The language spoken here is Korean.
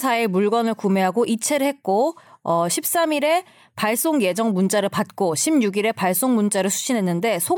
4일 물건을 구매하고 이체를 했고 어, 13일에 발송 예정 문자를 받고 16일에 발송 문자를 수신했는데